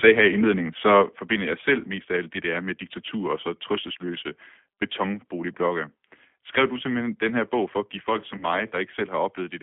sagde her i indledningen, så forbinder jeg selv mest af alt det, der er med diktatur og så trøstesløse betonboligblokke. Skrev du simpelthen den her bog for at give folk som mig, der ikke selv har oplevet det,